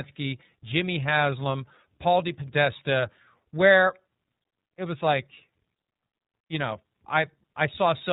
Jimmy Haslam, Paul DePodesta, Podesta, where it was like, you know, I I saw so